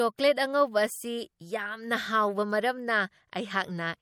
chocolate ꯑꯉꯧꯕ ꯑꯁꯤ ꯌꯥꯝꯅ ꯍꯥꯎꯕ ꯃꯔꯝꯅ ꯑꯩꯍꯥꯛꯅ